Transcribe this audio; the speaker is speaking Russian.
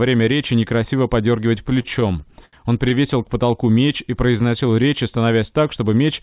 время речи некрасиво подергивать плечом. Он привесил к потолку меч и произносил речи, становясь так, чтобы меч